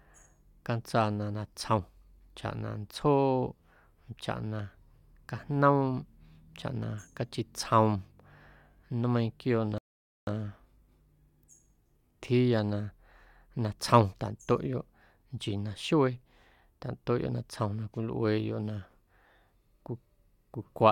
cantsaa na natsjom chaꞌ na ntsjooꞌ, chaꞌ na cajnoomꞌ, chaꞌ na cachi tsjom nmeiiⁿ quiooꞌ na ntyjiiya na natsjom tandoꞌyoꞌ nchii naxuee tandoꞌyoꞌ natsjom cwilꞌueeyoꞌ na cwi cwicwaꞌyoꞌ.